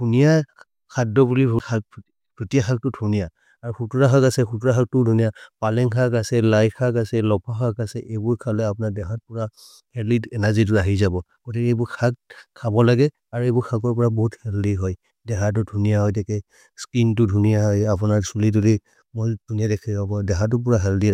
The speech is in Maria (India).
पलेन् ख कसे, लिके ख कसे, लोफ ख कसे एबोर् खल अप्न देहत् पुल एनेर्गितिफ् अहि ज भो। अरु एबु ख ख भो लगे, अरु एबु ख ख भो भ भोद् हल्दि है। देहत् तु धुनिअ, तेकि, स्किन् तु धुनिअ, अपुनर् सुलितुरि, मोल् धुनिअ देख्य। देहत् तु भ हल्दि